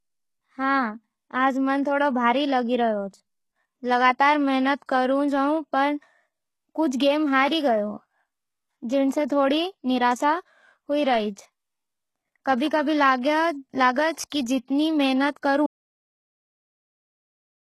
हाँ, आज मन थोड़ो भारी लाग रायोज़। लगातार मेहनत करूं, पर कुछ गेम हार गयो, जिणसै थोड़ो निराशा हो रही। कभी-कभी लागे कि जितनी मेहनत करूं,